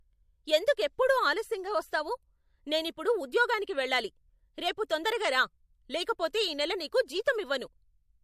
ఎందుకెప్పుడూ ఆలస్యంగా వస్తావు? నేనిప్పుడు ఉద్యోగానికి వెళ్ళాలి! రేపు తొందరగా రా, లేకపోతే ఈ నెల నీకు జీతమివ్వను.